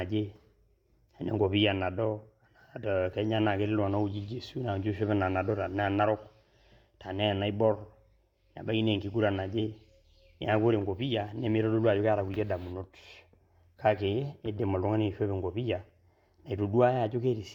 naje ,enaa enkopiya nado, etaa etii oshi oltungana ooji iljesiu naa ninche oshi oishop ina nado enaa narok, tenaaa enaibuar, ebaki nee enkiguran natii ,neaku ore enkopiya nemeitodolu ajo keeta kule damunot kake eidim oltungani aishopo enkopia naitoduaya ajo ketii